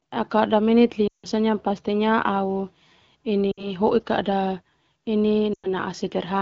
Menit lima pastinya au hoi nanaa sederhana.